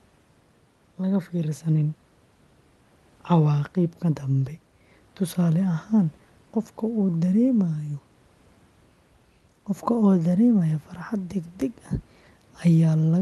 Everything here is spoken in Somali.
aan laga fiirsan cawaaqibka dambe; tusaale ahaan, qofka oo dareemaya farxad degdeg ah ayaa laga